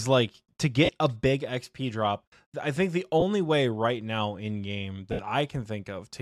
like to get a big XP drop, I think the only way right now in game that I can think of to